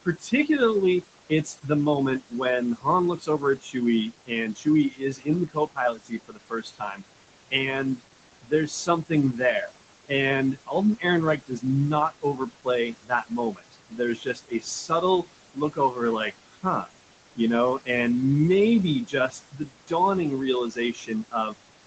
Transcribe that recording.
particularly, it's the moment when Han looks over at Chewie, and Chewie is in the co pilot seat for the first time, and there's something there. And Alden Ehrenreich does not overplay that moment. There's just a subtle look over, like, huh, you know, and maybe just the dawning realization of,